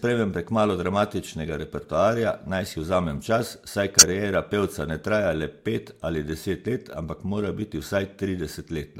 sprejmem prekmalu dramatičnega repertoarja, naj si vzamem čas, saj kariera pevca ne traja le pet ali deset let, ampak mora biti vsaj tridesetletna.